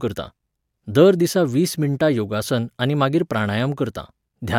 करतां. दर दिसा वीस मिण्टां योगासन आनी मागीर प्राणायाम करतां,